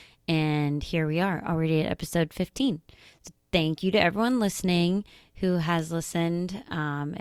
and here we are already at episode 15. So thank you to everyone listening who has listened, um,